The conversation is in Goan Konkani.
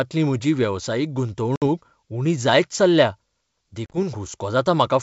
म्हजी वेवसायीक गुंतवणूक उणी जायत चल्ल्या, देखून हुस्को जाता म्हाका